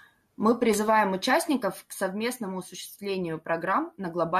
Мы призываем участников к совместному осуществлению программ на глобальном